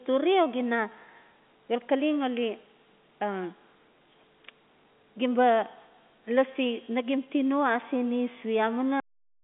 totore gi na xalxale ngali gim ba lasi nagim tino asen es we amuina